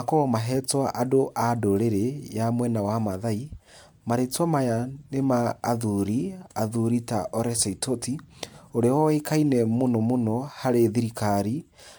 Makoragwo maheetwo andũ a ndũrĩrĩ ya mwena wa Mathai. Marĩtwa maya nĩ ma athuuri, athuuri ta Ole Saitoti, ũrĩa woĩkaine mũno mũno, harĩ thirikari,